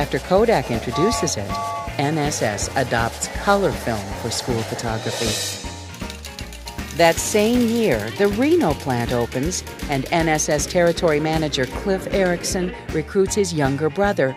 after Kodak introduces it, NSS adopts color film for school photography. That same year, the Reno plant opens, and NSS territory manager Cliff Erickson recruits his younger brother,